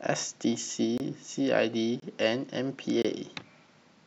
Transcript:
S D C C I D and M P A